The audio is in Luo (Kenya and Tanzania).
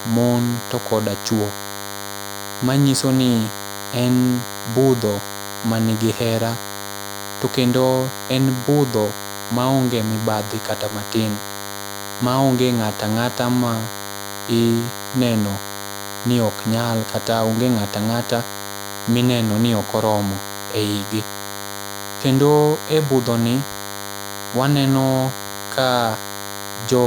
mon to koda chwo manyiso ni en budho manigi hera to kendo en budho maonge mibadhi kata matin maonge ng'at ang'ata ma ineno ni oknyal kata onge ng'atang'ata mineno ni okoromo e i gi. Kendo e budhoni waneno ka